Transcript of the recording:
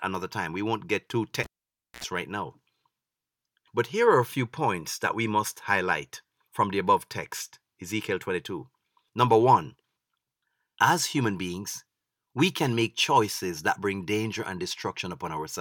another time. We won't get too technical this right now. But here are a few points that we must highlight from the above text, Ezekiel 22. Number one, as human beings, we can make choices that bring danger and destruction upon